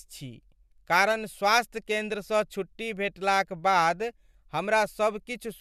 छी कारण स्वास्थ्य केन्द्रसँ छुट्टी भेटलाक बाद हमरा सब किछु